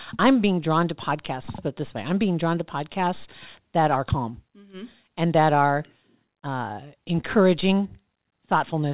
I'm being drawn to podcasts, put it this way, I'm being drawn to podcasts that are calm mm-hmm. and that are uh, encouraging thoughtfulness